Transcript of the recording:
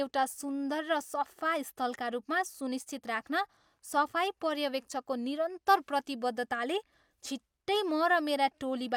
एउटा सुन्दर र सफा स्थलका रूपमा सुनिश्चित राख्न सफाई पर्यवेक्षकको निरन्तर प्रतिबद्धताले छिटै म र मेरा टोलीबाट